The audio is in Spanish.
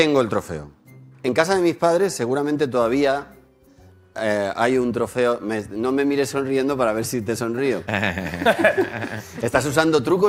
tengo el trofeo. En casa de mis padres seguramente todavía eh, hay un trofeo. no me mires sonriendo para ver si te sonrío. ¿Estás usando trucos